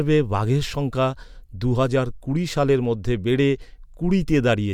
বাঘের সংখ্যা, দুহাজার কুড়ি সালের মধ্যে বেড়ে, কুড়িতে দাঁড়িয়েছে।